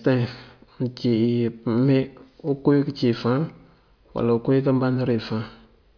uciwi pëmee ukoowí këcí wí fáan wala ukoo wí kanbandaru wí fáan.